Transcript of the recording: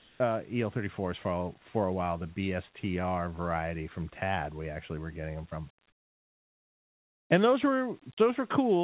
uh, EL34s for for a while, the BSTR variety from TAD. We actually were getting them from and those were those were cool,